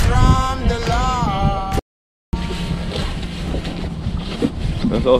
es auch